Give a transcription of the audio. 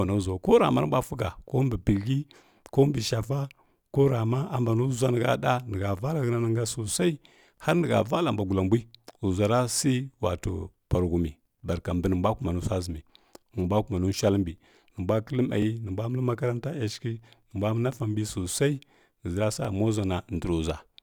ko rama rə mbwa fə ha ko mbə pəthy, ko mbə shafa, kora ma ommban vaka həna na nga sosai har nəha vada mbwa gudla mbwi ʒwa ra səghə wato pwa rə humi ɓarka mbi nə mbwa səghə pwarə hwmi barka mbəi nə mbwa kumani swa ʒəmi wa mbwa kuman nshallə mbi nə mbwo kəllə moyi nə mbwa məllə makaranta yashəghə nə mbwa nafa mbi sosai həʒəra sa ma ʒwa na ndəvə ʒwa